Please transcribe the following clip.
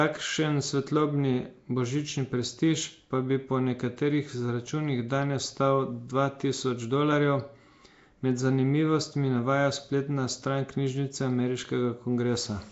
Takšen svetlobni božični prestiž pa bi po nekaterih izračunih danes stal dva tisoč dolarjev, med zanimivostmi navaja spletna stran knjižnice ameriškega kongresa.